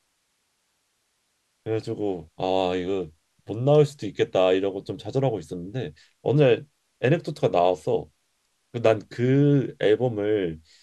그래가지고 아 이거 못 나올 수도 있겠다 이러고 좀 좌절하고 있었는데 어느 날 에넥도트가 나왔어. 난 그 앨범을